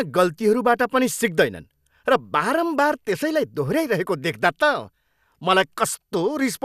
गल्तीहरूबाट पनि सिक्दैनन् र बारम्बार त्यसैलाई दोहोऱ्याइरहेको देख्दा त मलाई कस्तो रिस